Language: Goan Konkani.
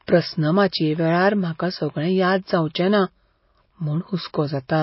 प्रस्नमाचये वेळार म्हाका सगळें याद जावचें ना म्हूण हुस्को जाता.